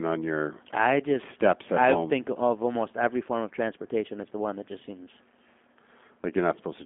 on your I just steps at I home. think of almost every form of transportation. It's the one that just seems like you're not supposed to